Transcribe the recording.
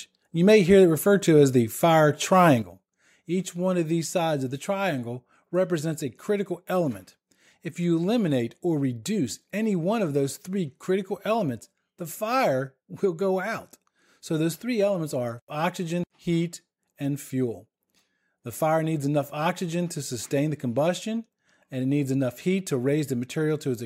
You may hear it referred to as the fire triangle. Each one of these sides of the triangle represents a critical element. If you eliminate or reduce any one of those three critical elements, the fire will go out. So, those three elements are oxygen, heat, and fuel. The fire needs enough oxygen to sustain the combustion, and it needs enough heat to raise the material to its